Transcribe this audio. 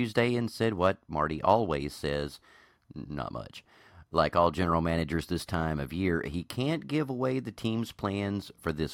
Tuesday and said what Marty always says not much. Like all general managers this time of year, he can't give away the team's plans for this